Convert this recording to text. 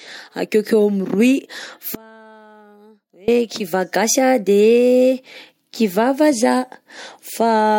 akeokeo am'roy, kivà gasy anh de kivà vazaha. _x000D_ Fa